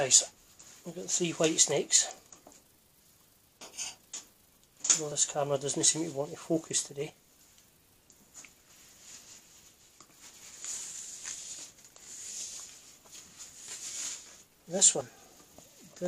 guys I've got three white snakes although this camera doesn't seem to want to focus today this one